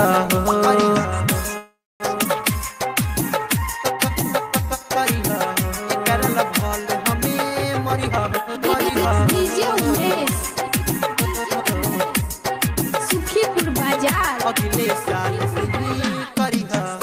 हो अगले साल